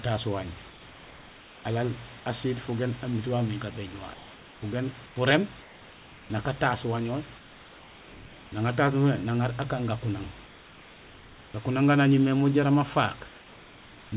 gataas waañ. Alaal asiil fugéén amiit waamé gabéñuwar. Fugéén furéém nak ataas wañol. Nang ataas fufunak nuŋaar gagaan gakunang. Gakunang ga nañumé mooj jaraam afaak